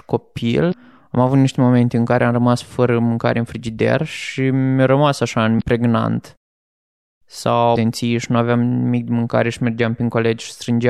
copil, am avut niște momente în care am rămas fără mâncare în frigider și mi-a rămas așa în pregnant. Sau studenții și nu aveam nimic de mâncare și mergeam prin colegi și